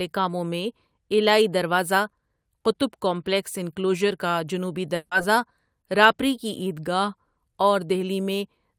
کاموں میں Alai Darwaza Qutb complex enclosure کا جنوبی دروازہ، راپری کی عیدگاہ اور دہلی میں